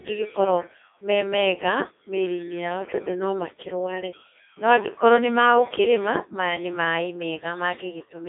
matingĩkorwo me mega mĩrĩ-inĩ yao, tondũ no makĩrware, no angĩkorwo nĩmagũkĩrĩma maya nĩ maaĩ mega mangĩgĩtũmĩka